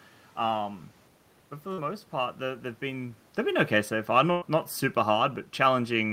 Um, but for the most part, the, they've been they've been okay so far. Not not super hard, but challenging